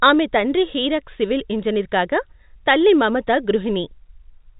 ఆమె తండ్రి Hirak civil engineer కాగా, తల్లి మమత గృహిణి.